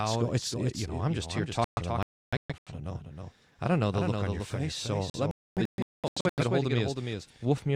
how it's going. It's you know I'm just here talking to the microphone. I don't know I don't know the look on your face, so let me know. The best way to get a hold of me is